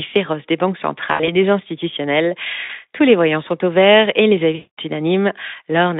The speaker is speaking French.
féroce des banques centrales et des institutionnels, tous les voyants sont au vert et les avis unanimes, l'or n'a